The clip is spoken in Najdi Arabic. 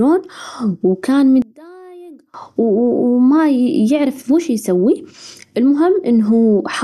تدرون، وكان متدايق وما يعرف وش يسوي، المهم إنه هو